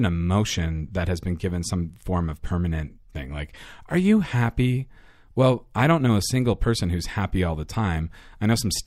an emotion that has been given some form of permanent thing like are you happy well, I don't know a single person who's happy all the time. I know some